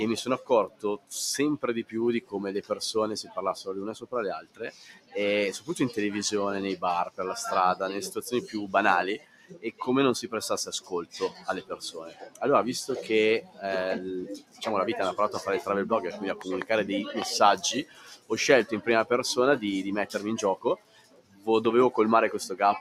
e mi sono accorto sempre di più di come le persone si parlassero le une sopra le altre e soprattutto in televisione, nei bar, per la strada, nelle situazioni più banali e come non si prestasse ascolto alle persone. Allora, visto che eh, diciamo, la vita mi ha imparato a fare il travel blogger, quindi a comunicare dei messaggi, ho scelto in prima persona di, di mettermi in gioco dovevo colmare questo gap